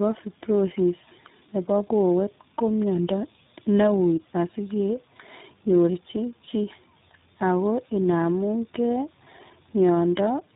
fibrosis nebo kowet ko mnyondo neuui asike nyorchi chi ako inamu gee mnyondo